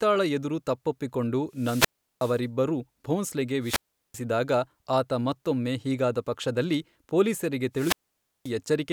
ಎದುರು ತಪ್ಪೊಪ್ಪಿಕೊಂಡು, ಅವರಿಬ್ಬರೂ ಭೋಂಸ್ಲೆಗೆ ತಿಳಿಸಿದಾಗ, ಆತ ಮತ್ತೊಮ್ಮೆ ಹೀಗಾದ ಪಕ್ಷದಲ್ಲಿ ಪೊಲೀಸರಿಗೆ ಎಚ್ಚರಿಕೆ